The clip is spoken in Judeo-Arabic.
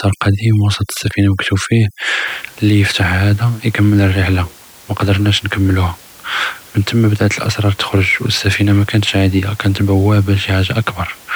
קדيم וסט א־ספינה مكتוב פיה אלי יפתח הדא יכּמל א־רח'לה, מא קד̣רנאש נכּמלוהא, מן תמא בּדאת אלאסראר תח'רג', וא־ספינה מא כאנתש עאדיה כאנת בואבה לשי חאג'ה אכּבר,